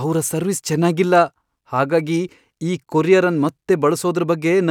ಅವ್ರ ಸರ್ವಿಸ್ ಚೆನ್ನಾಗಿಲ್ಲ ಹಾಗಾಗಿ ಈ ಕೊರಿಯರ್ ಅನ್ ಮತ್ತೆ ಬಳಸೋದ್ರ ಬಗ್ಗೆ